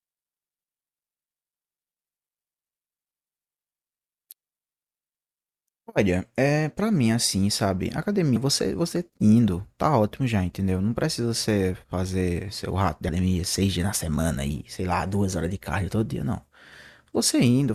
Olha, é pra mim assim, sabe? Academia, você você indo, tá ótimo já, entendeu? Não precisa você fazer seu rato de academia seis dias na semana e, sei lá, duas horas de cardio todo dia, não. Você indo,